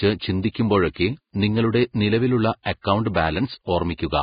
ചിന്തിക്കുമ്പോഴൊക്കെ നിങ്ങളുടെ നിലവിലുള്ള account balance ഓർമ്മിക്കുക.